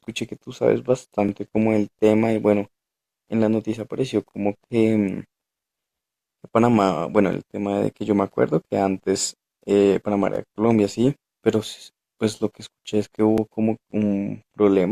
escuché que tú sabes bastante como el tema y bueno, en la noticia apareció como que... mm, Panamá, bueno, el tema de que yo me acuerdo que antes eh, Panamá era Colombia, sí, pero s- pues lo que escuché es que hubo como un problema